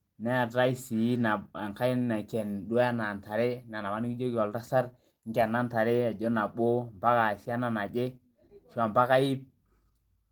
neetae sii enkae enaa enaiken ntare enaa enapa nikijoki oltasat nkena ntare ajo nabo mpaka mpaka esiana naje ,ashu mpaka iip.